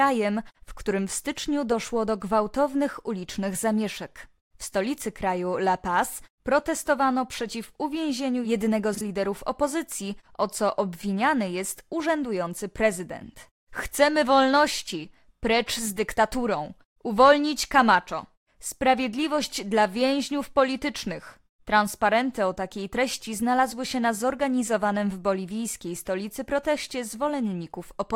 krajem, w którym w styczniu doszło do gwałtownych ulicznych zamieszek. W stolicy kraju La Paz protestowano przeciw uwięzieniu jednego z liderów opozycji, o co obwiniany jest urzędujący prezydent. Chcemy wolności, precz z dyktaturą, uwolnić Camacho, sprawiedliwość dla więźniów politycznych, Transparenty o takiej treści znalazły się na zorganizowanym w boliwijskiej stolicy proteście zwolenników